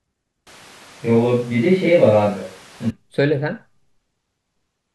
Ya ola- bir de şey var abi. Hı, söyle sen.